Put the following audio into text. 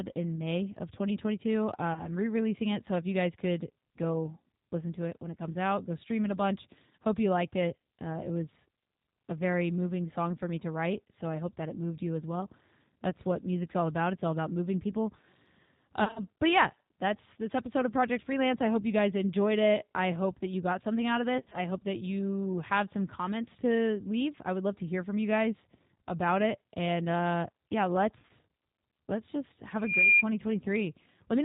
in May of 2022. Uh, I'm re releasing it. So if you guys could go listen to it when it comes out, go stream it a bunch. Hope you liked it. Uh, it was a very moving song for me to write. So I hope that it moved you as well. That's what music's all about. It's all about moving people. Um, but yeah, that's this episode of Project Freelance. I hope you guys enjoyed it. I hope that you got something out of this. I hope that you have some comments to leave. I would love to hear from you guys about it. And uh, yeah, let's let's just have a great 2023. Let me